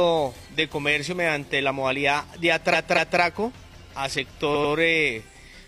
de comercio mediante la modalidad de atraco a sector eh,